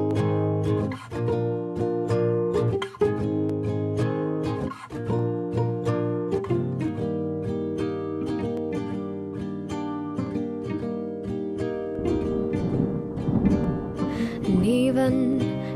And even